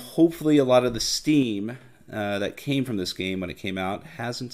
hopefully a lot of the steam uh, that came from this game when it came out hasn't